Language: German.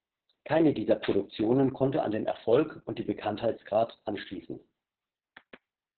Keine dieser Produktionen konnte an den Erfolg und die Bekanntheitsgrad anschließen.